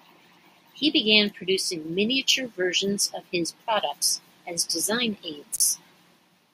He began producing miniature versions of his products as design aids.